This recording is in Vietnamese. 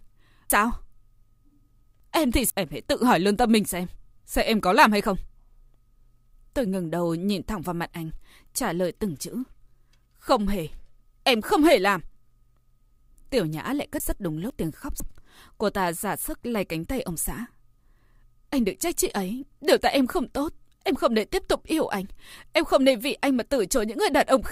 em thì sao? Em hãy tự hỏi lương tâm mình xem. Xem em có làm hay không? Tôi ngừng đầu nhìn thẳng vào mặt anh, trả lời từng chữ. Không hề, em không hề làm. Tiểu Nhã lại cất tiếng khóc rất đúng lúc. Cô ta giả sức lay cánh tay ông xã. Anh đừng trách chị ấy, đều tại em không tốt. Em không nên tiếp tục yêu anh. Em không nên vì anh mà từ chối những người đàn ông